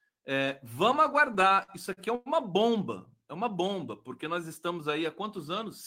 É, vamos aguardar. Isso aqui é uma bomba. É uma bomba, porque nós estamos aí há quantos anos?